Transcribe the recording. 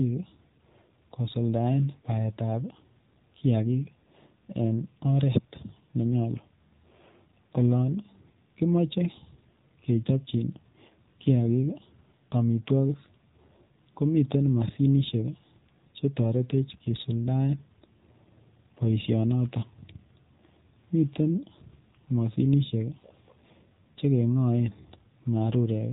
kosuldaen baetab kiagik en oret ne nyolu olon kimoche kechopchin kiagik amitwogik komiten mashinisiek Che toretech kisuldaen boisionoto miten mashinisiek Che kengoen marurek